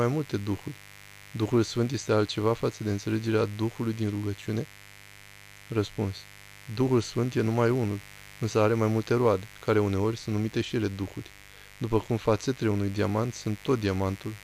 multe duhuri. Duhul Sfânt este altceva față de înțelegerea Duhului din rugăciune? Răspuns. Duhul Sfânt e numai unul, însă are mai multe roade, care uneori sunt numite și ele duhuri. După cum fațetele unui diamant sunt tot diamantul,